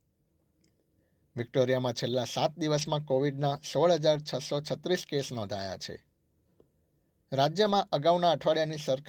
વિક્ટોરિયામાં છેલ્લા સાત દિવસમાં કોવિડના સોળ હજાર છસો છત્રીસ કેસ નોંધાયા છે રાજ્યમાં અગાઉના અઠવાડિયાની